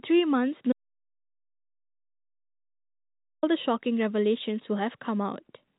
three months no the shocking revelations will have come out